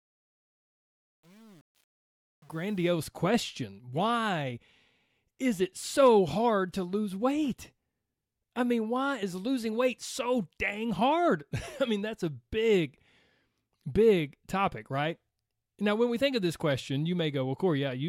It's like this huge, grandiose question Why is it so hard to lose weight? I mean, why is losing weight so dang hard? I mean, that's a big, big topic, right? Now, when we think of this question, you may go, well, Corey, yeah, you,